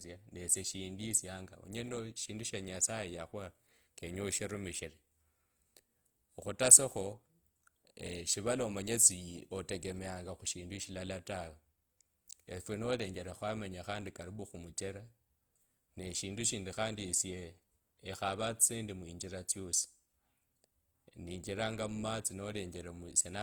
nesie shindisianda wanyola eshindu sha nyasaye yakhwa kenye okhurumishira okhutasakho shivala omanye si otegemeanga khushindu shilala tawe efwe nolenjele khamenya khandi karibu khumushera nee eshindu khandi esie ekhavanw etsisendi mutsinjira tsyosi ninjilanga mumatsi nolenjele esie